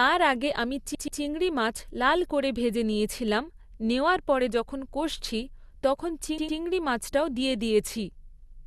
তার আগে আমি চিংড়ি মাছ লাল করে ভেজে নিয়েছিলাম, নেওয়ার পরে যখন কষছি, তখন চিংড়ি মাছটাও দিয়ে দিয়েছি।